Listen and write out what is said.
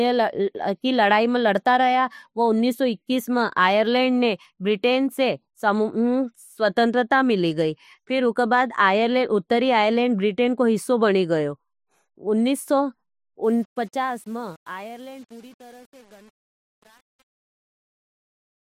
वो आईरलेंड के लिए की लड़ाई में लड़ता रहा। उन्नीस सौ इक्कीस में आयरलैंड ने ब्रिटेन से स्वतंत्रता मिली। फिर उके बाद आयरलैंड ब्रिटेन का हिस्सा बन गयो। उन्नीस सौ पचास में पूरी तरह से गणराज्य बन गयो।